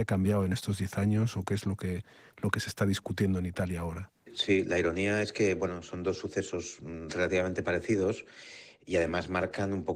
ha cambiado en estos 10 años o qué es lo que, lo que se está discutiendo en Italia ahora. Sí, la ironía es que bueno, son dos sucesos mm, relativamente parecidos y además marcan un poco